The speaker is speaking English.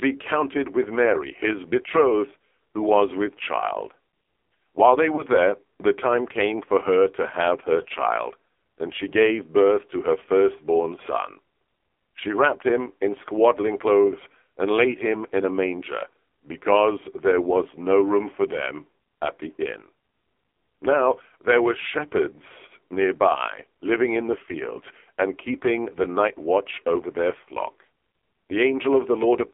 be counted with Mary, his betrothed, who was with child. While they were there, the time came for her to have her child, and she gave birth to her firstborn son. She wrapped him in swaddling clothes and laid him in a manger because there was no room for them at the inn. Now there were shepherds nearby, living in the fields and keeping the night watch over their flock. The angel of the Lord